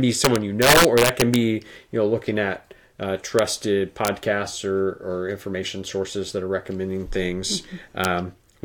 be someone you know, or that can be you know looking at uh, trusted podcasts or or information sources that are recommending things. Mm-hmm. Um,